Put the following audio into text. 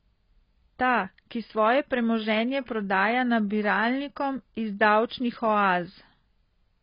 Ta, ki svoje premoženje prodaja nabiralnikom iz davčnih oaz.